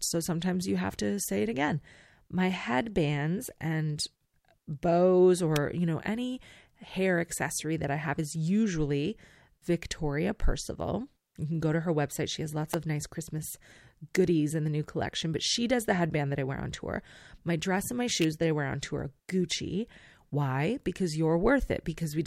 So sometimes you have to say it again. My headbands and bows or, you know, any hair accessory that I have is usually Victoria Percival. You can go to her website. She has lots of nice Christmas goodies in the new collection, but she does the headband that I wear on tour. My dress and my shoes that I wear on tour are Gucci. Why? Because you're worth it. Because we